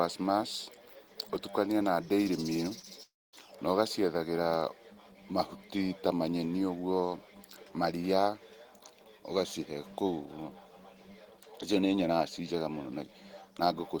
mash ũtukanie na dairy meal, na ũgaciethagĩra mahuti ta manyeni ũguo, maria ũgacihe kũu ũguo. Icio nĩ nyonaga ciĩ njega mũno na ngũkũ